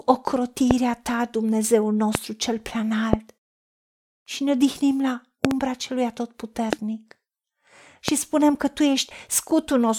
ocrotirea ta, Dumnezeul nostru cel preanalt și ne odihnim la umbra celui atotputernic. Și spunem că tu ești scutul nostru,